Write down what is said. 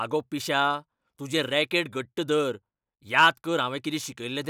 आगो पिश्या. तुजें रॅकेट घट्ट धर. याद कर हांवें कितें शिकयल्लें